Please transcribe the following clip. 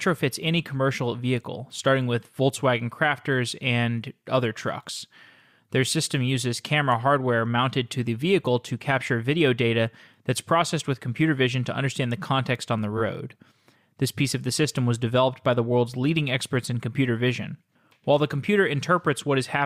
retrofits any commercial vehicle, starting with Volkswagen Crafters and other trucks. Their system uses camera hardware mounted to the vehicle to capture video data that's processed with computer vision to understand the context on the road. This piece of the system was developed by the world's leading experts in computer vision. While the computer interprets what is